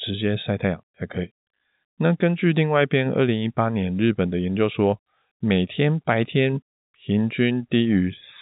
直接晒太阳才可以。那根据另外一篇二零一八年日本的研究说，每天白天。平均低于四